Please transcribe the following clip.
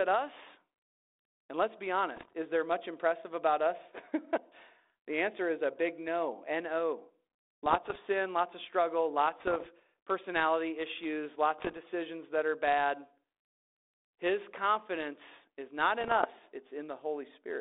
at us, and let's be honest, is there much impressive about us? the answer is a big no, N O. Lots of sin, lots of struggle, lots of personality issues, lots of decisions that are bad. His confidence is not in us, it's in the Holy Spirit